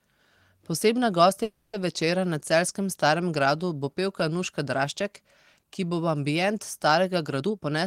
Posebna gostja večera na celjskem Starem gradu bo pevka Nuška Drašček, ki bo v ambient Starega gradu